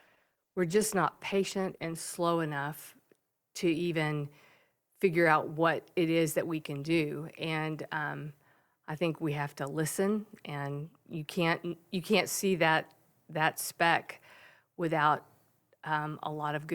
we're just not patient and slow enough to even figure out what it is that we can do. And um, I think we have to listen, and you can't you can't see that that speck without um, a lot of